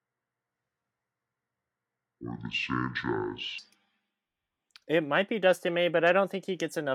Or the Sanchez? It might be Dustin May, but I don't think he gets enough